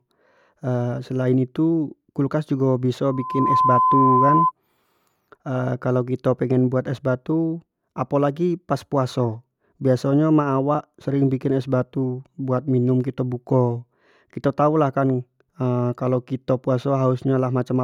selain itu kulkas jugo bis bikin es batu kan kalau kito pingin buat es batu apo lagi kalau pas puasi biaso nyo emak awak sering bikin es batu buat minum kito buko, kito tau lah kan kalau kto puaso haus nyo lah macam